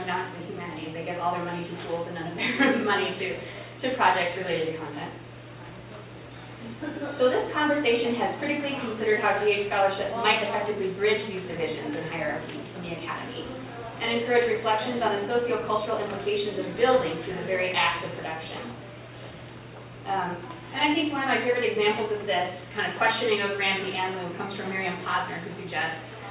Endowment for the Humanities, they give all their money to tools and none of their money to, to projects related to content. So this conversation has critically considered how DH scholarship might effectively bridge these divisions and hierarchies in the academy and encourage reflections on the sociocultural implications of building through the very act of production. Um, and I think one of my favorite examples of this kind of questioning of Ramsay and Liu comes from Miriam Posner, who suggests